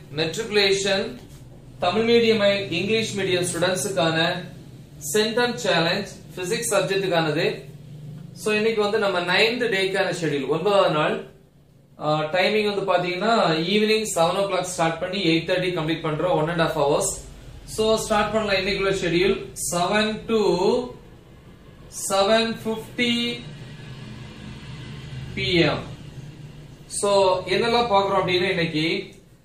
matriculation Tamil medium and English medium ஸ்டூடெண்ட்ஸுக்கான centum challenge physics சப்ஜெக்ட்டுக்கானது so இன்னைக்கு வந்து நம்ம நைன்த் டேக்கான ஷெடியூல் ஒன்பதாவது நாள் டைமிங் வந்து பாத்தீங்கன்னா evening seven o'clock start பண்ணி எயிட் தேர்ட்டி கம்ப்ளீட் பண்றோம் one and half hours so start பண்ணலாம் இன்னைக்குள்ள schedule seven to seven fifty PM so என்னெல்லாம் பார்க்குறோம் அப்படின்னா இன்னைக்கு